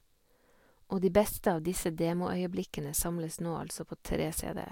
Og de beste av disse demoøyeblikkene samles nå altså på tre cd-er.